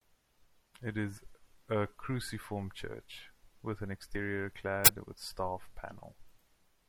It is a cruciform church, with an exterior clad with staff panel.